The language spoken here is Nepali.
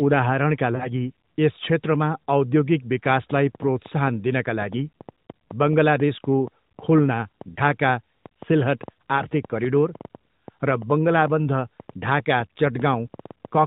उदाहरणका लागि, यस क्षेत्रमा औद्योगिक विकासलाई प्रोत्साहन दिनका लागि, बङ्गलादेशको खुल्ना, ढाका, सिलहट आर्थिक करिडोर र बङ्गलाबन्ध, ढाका, चटगाँउ,